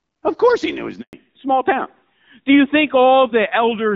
Of course he knew his name, small town. Do you think all the elders